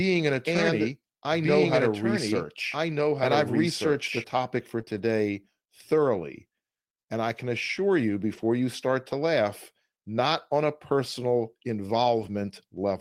And being an attorney, I know how to research. And I've researched the topic for today thoroughly. And I can assure you, before you start to laugh, not on a personal involvement level.